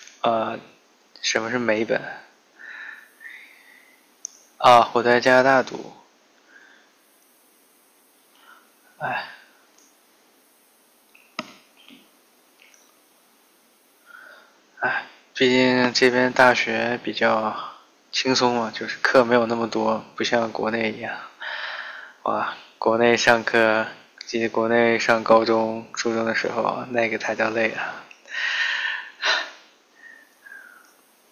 呃，什么是美本？啊，我在加拿大读，毕竟这边大学比较轻松嘛，就是课没有那么多，不像国内一样。哇，国内上课，记得国内上高中、初中的时候，那个才叫累啊。